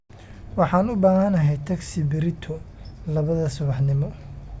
Waxaan u baahanahay taksi berrito labada subaxnimo